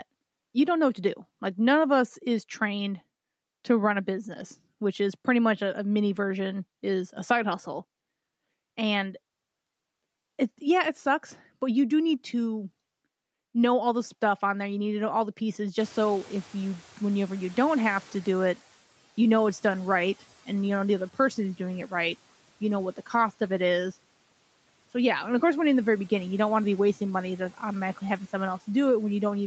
you don't know what to do. Like none of us is trained to run a business, which is pretty much a, a mini version is a side hustle. And it yeah, it sucks, but you do need to know all the stuff on there. You need to know all the pieces just so if you whenever you don't have to do it, you know it's done right and you know the other person is doing it right. You know what the cost of it is. So yeah, and of course when in the very beginning, you don't want to be wasting money just automatically having someone else do it when you don't